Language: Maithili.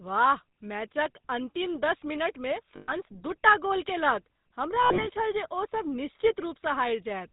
वाह! मैचक अन्तिम दस मिनटमे फ्रांस दूटा गोल कयलक! हमरा भेल छल जे ओ सभ निश्चित रूपसँ हारि जायत।